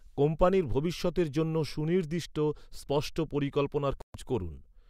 কোম্পানির ভবিষ্যতের জন্য সুনির্দিষ্ট, স্পষ্ট পরিকল্পনার করুন।